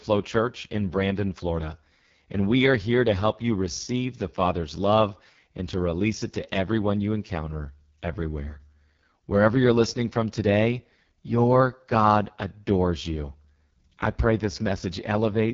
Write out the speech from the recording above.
Church in Brandon, Florida, and we are here to help you receive the Father's love and to release it to everyone you encounter everywhere. Wherever you're listening from today, your God adores you. I pray this message elevates